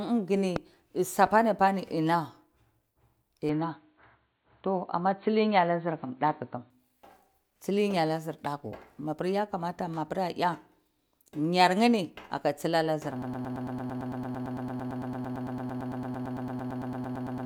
no kuni apanipani ina, ina to amma tsili ya'rnazin nikam daku, tsili ya'r na zir daku mabir yakamata ni a yar yini kaga tsila na zirye